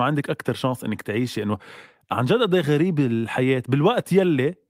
عندك اكثر شانس انك تعيشي انه عن جد قد إيه غريب الحياه بالوقت يلي